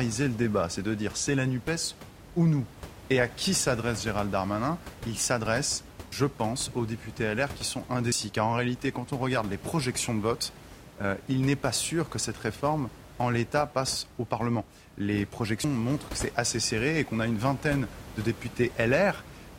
le débat, c'est de dire c'est la NUPES ou nous. Et à qui s'adresse Gérald Darmanin Il s'adresse, je pense, aux députés LR qui sont indécis. Car en réalité, quand on regarde les projections de vote, euh, il n'est pas sûr que cette réforme en l'état, passe au Parlement. Les projections montrent que c'est assez serré et qu'on a une vingtaine de députés LR